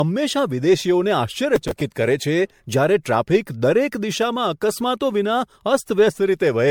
હંમેશાં વિદેશીઓને આશ્ચર્યચકિત કરે છે જ્યારે ટ્રાફિક દરેક દિશામાં અકસ્માતો વિના અસ્તવ્યસ્ત રીતે વહે